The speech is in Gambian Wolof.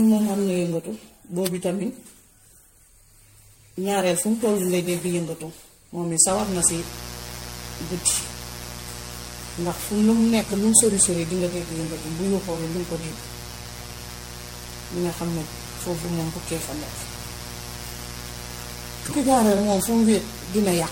moom ham na yëngatu. Boobu tamit ñaare fum tollu nga dégg yëngatu. Moom it sawar na si guddi ndax fu mu nekk lum sori sori dinga dégg yëngatoom. Bu yuuxoo rekk diŋ ko dégg. Diŋa xam ne foofu moom bukkee fa nekk. Ki ci des nag moom fu mu wéet dina yàq,